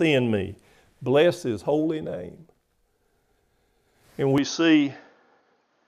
within me. Bless his holy name. And we see